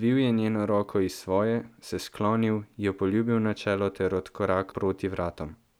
Izvil je njeno roko iz svoje, se sklonil, jo poljubil na čelo ter odkorakal proti vratom.